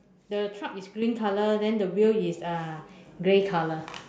the truck is green color then the wheel is uh grey color